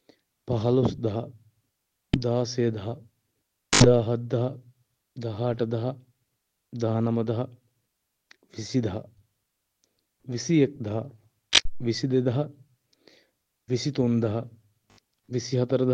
පාළොස් දහ, දාසය දහ දාහත් දහ, දහඅට දහ, දහනම දහ, විසිදහ, විසි එක්දහ, විසි දෙදහ, විසි තුන්දහ, විසි හතරදහ,